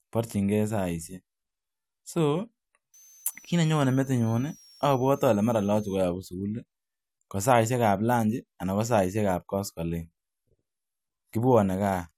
lagok.